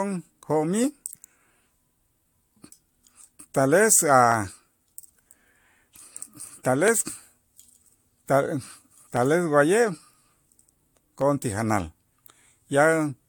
jo'mij tales a' tales, ta' tales wa'ye' ko'on ti janal ya-